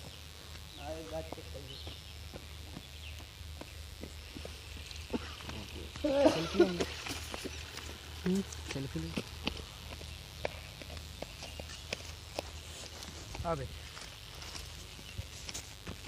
आए बात तो सही सेल्फी ले अबे